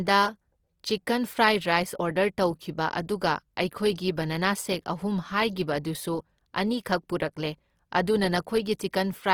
chicken fry rice order ꯇꯧꯈꯤꯕ ꯑꯗꯨꯒ ꯑꯩꯈꯣꯏꯒꯤ ꯕꯅꯥꯅ ꯁꯦꯛ ꯑꯍꯨꯝ ꯍꯥꯏꯒꯤꯕ ꯑꯗꯨꯁꯨ ꯑꯅꯤꯈꯛ ꯄꯨꯔꯛꯂꯦ, ꯑꯗꯨꯅ ꯅꯈꯣꯏꯒꯤ ꯆꯤꯛꯀꯟ ꯐ꯭ꯔꯥꯏ